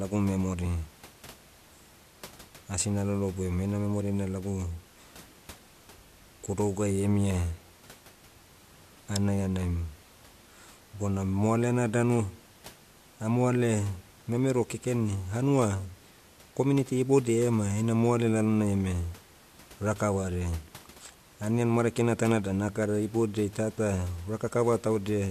lagu memory. Asi nalaloa boiom heina memory na lagu, kudouguai emia, hanaihanaim. Bona moalena danu, amoale, memero kekeni, hanua, communitiy ibodia ema heina moale lalonai eme, raka vareai. Anian marakina taina dan akara iboudiai tata, raka kava taudia,